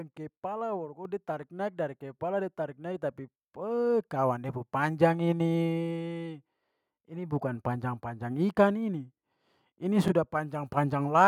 kepala baru da tarik naik dari kepala da tarik naik tapi kawan da pu panjang ini, ini bukan panjang-panjang ikan ini, ini sudah panjang-panjang